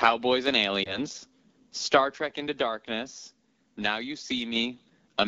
Cowboys and Aliens, Star Trek Into Darkness, Now You See Me,